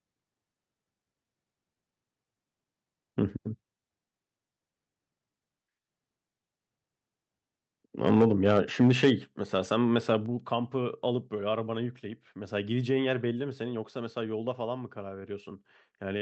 Hı Anladım ya. Şimdi şey mesela sen mesela bu kampı alıp böyle arabana yükleyip mesela gideceğin yer belli mi senin yoksa mesela yolda falan mı karar veriyorsun? Yani